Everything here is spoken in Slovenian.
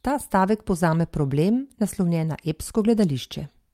Ta stavek povzame problem, naslovljen na epsko gledališče.